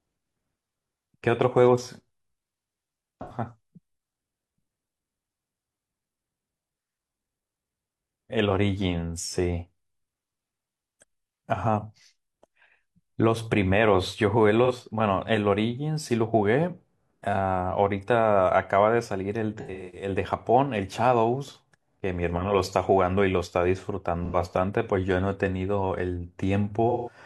¿Qué otros juegos? Ajá. El Origins, sí. Ajá. Los primeros, yo jugué los, bueno, el Origins sí lo jugué. Ah, ahorita acaba de salir el de, el de Japón, el Shadows, que mi hermano lo está jugando y lo está disfrutando bastante, pues yo no he tenido el tiempo